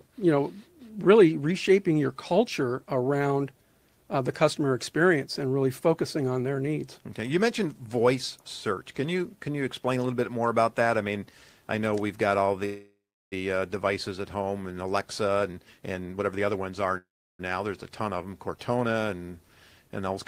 you know really reshaping your culture around uh, the customer experience and really focusing on their needs. Okay, you mentioned voice search. Can you can you explain a little bit more about that? I mean, I know we've got all the uh, devices at home and Alexa and and whatever the other ones are now. There's a ton of them, Cortana and and those